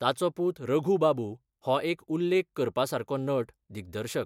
ताचो पूत रघु बाबू हो एक उल्लेख करपासारको नट, दिग्दर्शक.